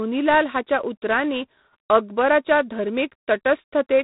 मुनीलाल हाच्या उतरांनी, ' अकबराच्या धर्मीक तटस्थतेक